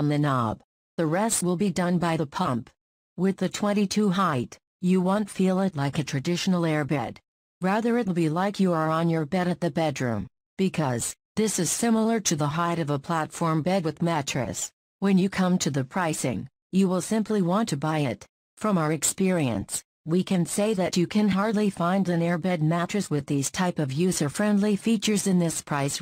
the knob. The rest will be done by the pump. With the 22 height, you won't feel it like a traditional airbed. Rather it'll be like you are on your bed at the bedroom, because this is similar to the height of a platform bed with mattress. When you come to the pricing, you will simply want to buy it. From our experience, we can say that you can hardly find an airbed mattress with these type of user-friendly features in this price